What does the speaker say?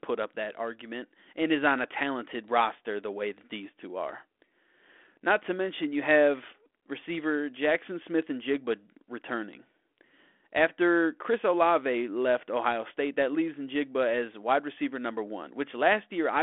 put up that argument and is on a talented roster the way that these two are. Not to mention, you have receiver Jaxon Smith-Njigba returning. After Chris Olave left Ohio State, that leaves Njigba as wide receiver number one, which last year I